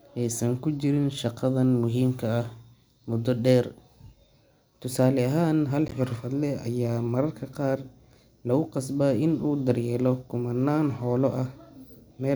aysan ku sii jirin shaqadan muhiimka ah muddo dheer. Tusaale ahaan, hal xirfadle ayaa mararka qaar lagu qasbaa inuu daryeelo kumanaan xoolo ah meel